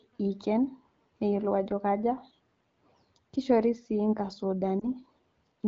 ikien neyiolou ajo kaja . Kishori sii nkasudani